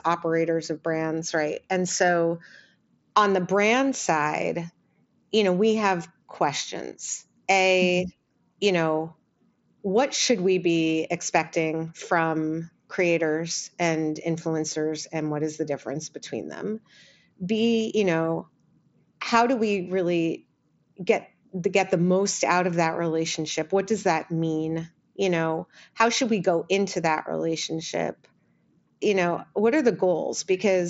operators of brands right and so on the brand side you know we have questions a mm-hmm. you know what should we be expecting from creators and influencers and what is the difference between them b you know how do we really get the, get the most out of that relationship what does that mean you know how should we go into that relationship you know what are the goals because